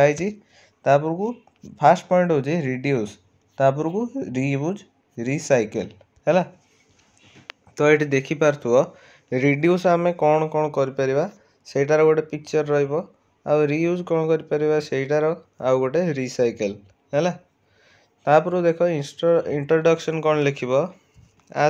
ହେଇଛି ତାପରକୁ first point ହେଉଛି ରିଡ୍ୟୁସ୍ तापर को रियूज रिसाइकल है तो ये देखिपार रिड्यूस आम कौन कौन करटार गोटे पिक्चर रियूज कौन करटार आ गए रिसाइकल है देख इंट्रोडक्शन कौन लिख एज